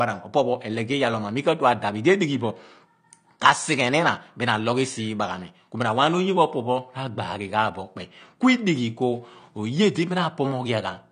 baaram okpo pho elege iyaal oman mi ka tue adaph nyodi a rol idiph o idi edighi bo kasighe ni ina biin a loogh esi igbaa gha mi ku mi ra wa ghan oye pho opo pho ragbaghi ghabo okpe kuidighi ku oye di mi ra pomo ghian ghan